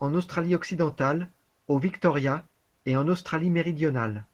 en Australie-Occidentale, au Victoria et en Australie-Méridionale.